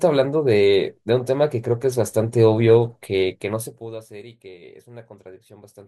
hablando de, de un tema que creo que es bastante obvio que, que no se pudo hacer y que es una contradicción bastante